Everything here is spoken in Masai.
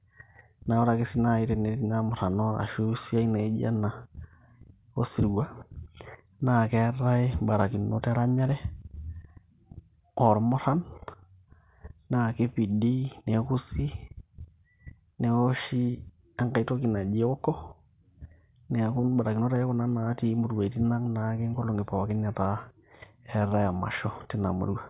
naa ore ake sii naaji tenetii ina murrano ashu esiai naijo ena osirua, naa keetae imbarakinot eranyare ormurran naa kipidi nekusi newoshi enkae toki naji ewoko niaku imbarakinot ake kuna natii imuruaitin ang' naake inkolong'i pookin netaa eetae emasho tina murua.